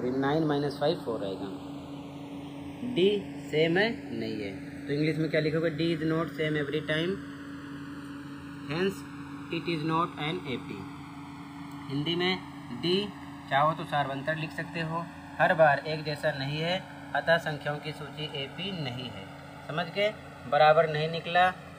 sorry nine minus five four रहेगा D same है नहीं है तो इंग्लिश में क्या लिखोगे D is not same every time hence it is not an A P Hindi में डी चाहो तो सार्वंतर लिख सकते हो हर बार एक जैसा नहीं है अतः संख्याओं की सूची ए पी नहीं है समझ के बराबर नहीं निकला